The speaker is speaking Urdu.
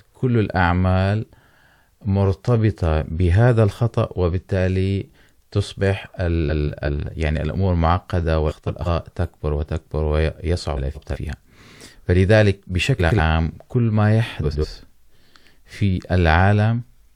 كل الأعمال مرتبطة بهذا الخطأ وبالتالي تصبح الـ الـ يعني الأمور معقدة والأخطاء تكبر وتكبر ويصعب تلافيها فلذلك بشكل عام كل ما يحدث في العالم